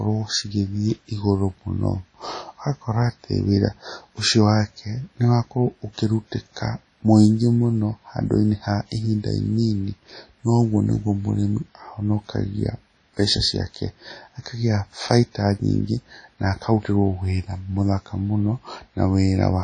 cigĩthiĩ igũrũ mũno, ũgakorwo atĩ wĩra ũcio wake nĩũgakorwo ũkĩrutĩka mũingi mũno handũinĩ ha ihinda inini, noguo nĩguo mũrĩmi ahonokagia mbeca ciake, akagĩa baida nyingĩ na akarutĩrwo wĩra mũthaka mũno na wĩra wa